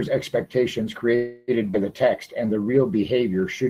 expectations created the text and the real behaviour should